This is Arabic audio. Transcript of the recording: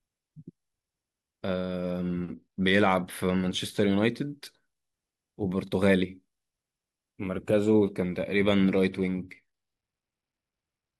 أم، بيلعب في مانشستر يونايتد وبرتغالي مركزه كان تقريبا رايت وينج